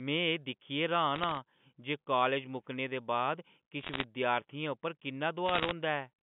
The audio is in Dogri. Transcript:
में एह् दिक्खियै र्‌हान आं जे कालज मुक्कने दे बाद किश विद्यार्थियें उप्पर किन्ना दुहार होंदा ऐ।